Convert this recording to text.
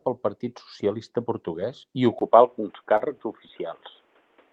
pel Partit Socialista Portuguès i ocupà alguns càrrecs oficials.